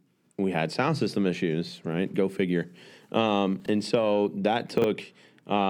we had sound system issues, right? Go figure. Um, and so that took